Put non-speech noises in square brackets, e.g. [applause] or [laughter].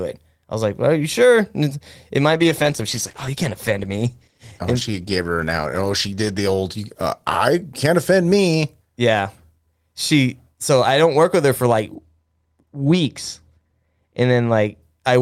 it." I was like, "Well, are you sure? [laughs] It might be offensive." She's like, "Oh, you can't offend me." Oh, and, she gave her an out. Oh, she did the old. Uh, I can't offend me. Yeah, she. So I don't work with her for like weeks, and then like I